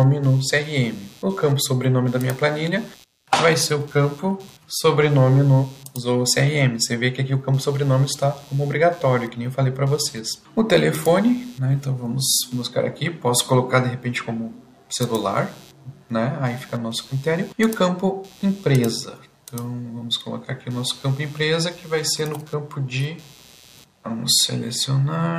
nome no CRM. O campo sobrenome da minha planilha vai ser o campo sobrenome no Zoho CRM. Você vê que aqui o campo sobrenome está como obrigatório, que nem eu falei para vocês. O telefone, né? Então vamos buscar aqui. Posso colocar de repente como celular, né? Aí fica nosso critério. E o campo empresa. Então vamos colocar aqui o nosso campo empresa, que vai ser no campo de. Vamos selecionar